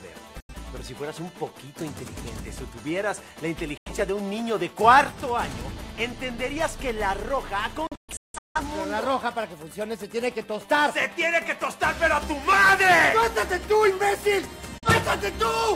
verde. Pero si fueras un poquito inteligente, si tuvieras la inteligencia de un niño de cuarto año, entenderías que la roja ha conquistado el mundo. la roja para que funcione se tiene que tostar. ¡Se tiene que tostar, pero a tu madre! ¡Tóstate tú, imbécil! tú!